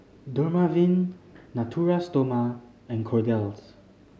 Dermaveen Natura Stoma and Kordel's